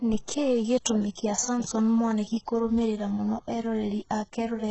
Nĩkĩĩ gĩtũmi kĩa Samson Mwanĩki kũrũmĩrĩra mũno eroreri ake